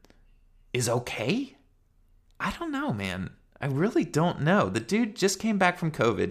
is okay? I don't know, man. I really don't know. The dude just came back from COVID.